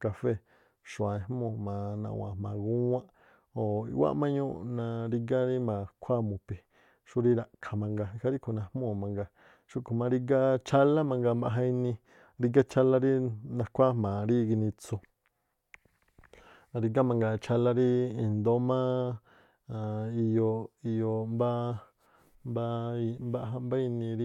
kafée̱, xu̱a ejmúu̱ jma̱a naꞌwa̱a̱n jma̱a gúwánꞌ o̱ i̱ꞌwáꞌ má ñúúꞌ narígá rí nakhuáá mu̱phi̱ xúrí ra̱ꞌkha̱ꞌ mangaa ikhaa ríꞌkhu̱ najmuu̱ mangaa xúkhu̱ má rígá chálá mangaa mbaꞌja inii, chálá rí nakhuáá jma̱a rí ginitsu. Rígá mangaa chálá ríí indóó máá aan iyooꞌ mbáá, mbáá mba̱ja mbá inii